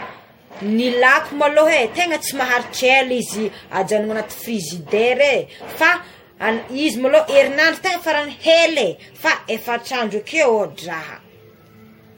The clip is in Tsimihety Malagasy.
Ny lako maloha é tegna tsy maharitra ela izy, ajanona anaty frizidera é fa izy maloha erinandro faragny hely fa efatra andro akeo ôhatra ampy.